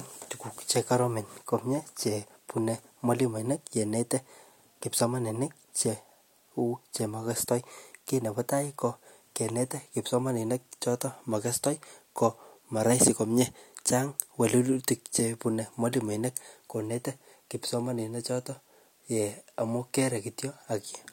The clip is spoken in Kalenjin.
tuguk che koromen komie chebune mwalimuinik kenete kipsomaninik chemokosto kit nepotaa kinete kipsomaninik chemokostoi kit nepo tai ko kinete kipsomaninik choto mokostoi ko moroisi komie chan kewelutik chebune mwalimuinik konete kipsomanini choto amun kere kitiok